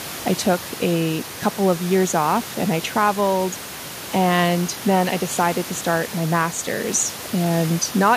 I took a couple of years off and I traveled. And then I decided to start my master's, and not